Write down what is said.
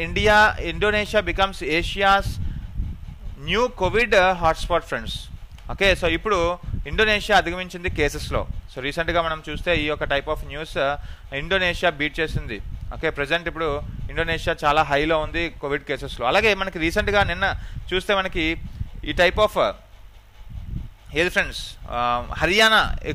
India Indonesia becomes Asia's new Covid hotspot friends okay so ఇప్పుడు Indonesia అధిగమించింది కేసెస్లో so రీసెంట్గా మనం చూస్తే ఈ యొక్క type of news Indonesia beat చేసింది ఓకే ప్రజెంట్ ఇప్పుడు ఇండోనేషియా చాలా హైలో ఉంది కోవిడ్ కేసెస్లో అలాగే మనకి రీసెంట్గా నిన్న చూస్తే మనకి ఈ టైప్ ఆఫ్ ఏది ఫ్రెండ్స్ హర్యానా